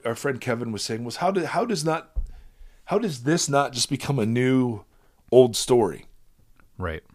our friend Kevin was saying was how did do, how does not how does this not just become a new old story? Right.